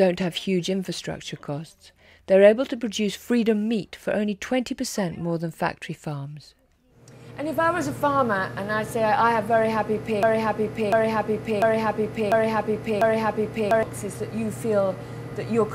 don't have huge infrastructure costs, they're able to produce freedom meat for only 20% more than factory farms. And if I was a farmer and I say I have very happy pigs, boxes that you feel that you're